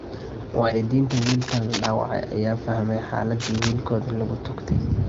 Waalidiinta wiilka la dhaawacay ayaa fahmey xaaladdii wiilkooda lagu toogtay.